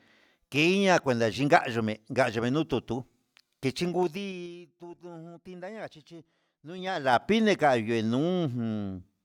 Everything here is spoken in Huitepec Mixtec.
kinña nakuchi kuani ña'a nga nivee tu tutu kichingu dii ndikontinaña chachichi yuna lapiñena ninujun